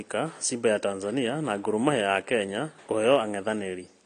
afrika: simba ya Tanzania na Gor Mahia ya Kenya kũheo ang’ethanĩri